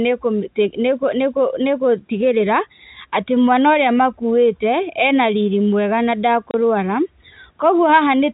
gũtigĩrĩra mwana ũrĩa makuĩte ena riri mwega na ndekũrũara kwoguo haha